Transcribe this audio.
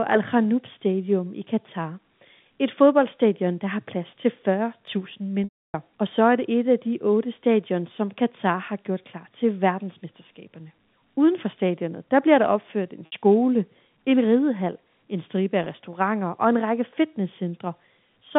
al Khanoub Stadium i Katar. Et fodboldstadion, der har plads til 40.000 mennesker. Og så er det et af de otte stadion, som Katar har gjort klar til verdensmesterskaberne. Uden for stadionet, der bliver der opført en skole, en ridehal, en stribe af restauranter og en række fitnesscentre, som